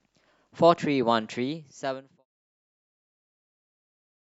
four three one three seven four six five two seven